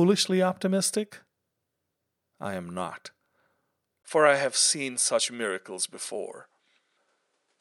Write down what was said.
foolishly optimistic? I am not, for I have seen such miracles before.